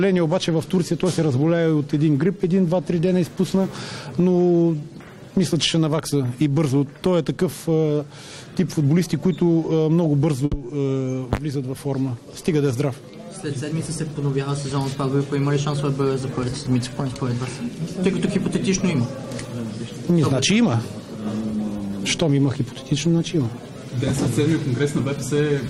обаче в Турция той се разболява от един грип, един, два, три дена е изпусна, но мисля, че ще навакса и бързо. Той е такъв е, тип футболисти, които е, много бързо е, влизат във форма. Стига да е здрав. След седмица се подновява сезон от Павел Има ли шансове да бъде за първите седмици, поне според вас? Тъй като хипотетично има. Не, значи има. Щом има хипотетично, значи има. Ден след седмия конгрес на БПС,